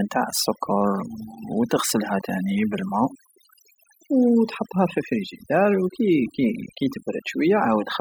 تع السكر وتغسلها تاني بالماء وتحطها فالفيجيدار وكي- كي تبرد شوية عاود